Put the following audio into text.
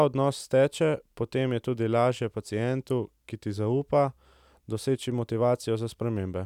odnos steče, potem je tudi lažje pacientu, ki ti zaupa, doseči motivacijo za spremembe.